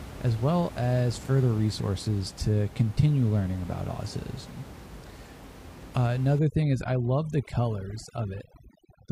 as well as further resources to continue learning about autism. Uh, another thing is, I love the colors of it. The